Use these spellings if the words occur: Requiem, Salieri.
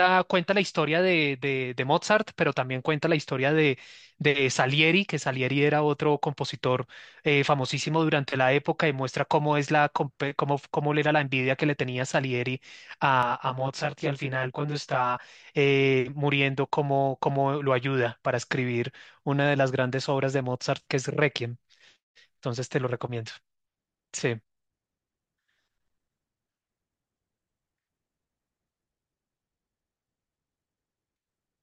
cuenta la historia de, de, de Mozart, pero también cuenta la historia de, de Salieri, que Salieri era otro compositor eh, famosísimo durante la época y muestra cómo es la, compe- cómo, cómo era la envidia que le tenía Salieri a, a Mozart y al final cuando está eh, muriendo, cómo, cómo lo ayuda para escribir una de las grandes obras de Mozart, que es Requiem. Entonces te lo recomiendo. Sí.